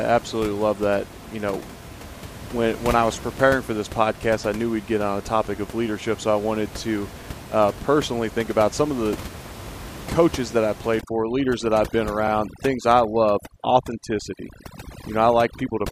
absolutely love that. You know, when when I was preparing for this podcast, I knew we'd get on a topic of leadership, so I wanted to uh, personally think about some of the coaches that I played for, leaders that I've been around, things I love, authenticity. You know, I like people to